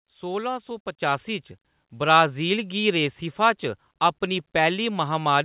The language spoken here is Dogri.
सोलां सौ पचासी च, ब्राज़ील गी रेसिफा च अपनी पैह्‌ली महामारी